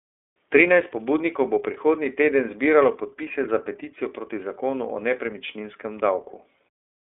Trinajst pobudnikov bo prihodnji teden zbiralo podpise za peticijo proti zakonu o nepremičninskem davku.